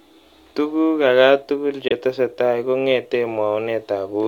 Tukuk akatukul chetesetai kong'ete mwaunetap